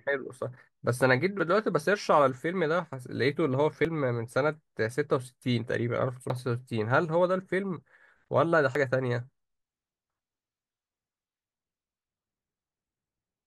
حلو صح بس انا جيت دلوقتي بسيرش على الفيلم ده حس- لقيته اللي هو فيلم من سنة 66 تقريبا 1966 هل هو ده الفيلم ولا ده حاجة تانية